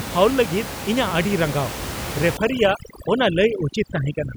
ᱯᱷᱟᱣᱩᱞ ᱞᱟᱹᱜᱤᱫ ᱤᱧᱟᱜ ᱟᱹᱰᱤ ᱨᱟᱸᱜᱟᱣ ! ᱨᱮᱯᱷᱟᱨᱤᱭᱟᱜ ᱚᱱᱟ ᱞᱟᱹᱭ ᱩᱪᱤᱛ ᱛᱟᱦᱮᱠᱟᱱᱟ ᱾